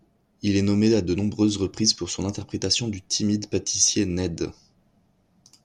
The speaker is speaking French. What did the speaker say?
Il est nommé à de nombreuses reprises pour son interprétation du timide pâtissier Ned.